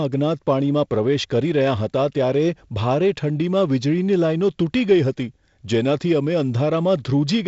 અજ્ઞાત પાણીમાં પ્રવેશ કરી રહ્યા હતા ત્યારે ભારે ઠંડીમાં વીજળીની લાઈનો તૂટી ગઈ હતી, જેનાથી અમે અંધારામાં ધ્રુજી